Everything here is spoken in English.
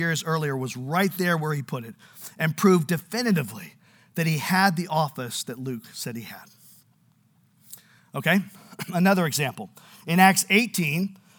years earlier was right there where he put it and proved definitively that he had the office that Luke said he had. Okay? Another example. In Acts 18,